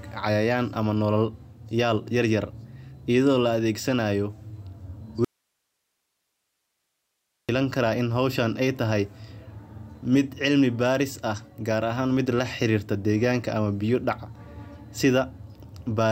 cayayan ama nolol yaryar ayada oo la adeegsanaayo sida